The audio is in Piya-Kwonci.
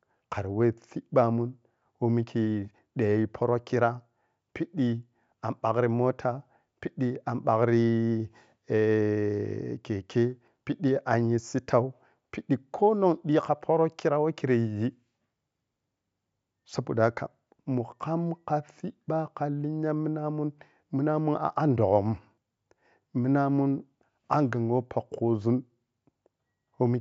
Kharime ciɓɓamu weh mikhei siyayi poro khiri piɓɓi an ɓagri mota piɓɓi an ɓagri eh. keke, piɓɓi citau piɓɓau konon sitha poro we khero yigi saboda haka mukan kha ciɓɓa khan lenya minamun, mina mun a an doghom, minamun an ghan weh pokhuzun, we